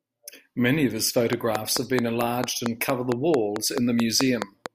Many of his photographs have been enlarged and cover the walls in the museum.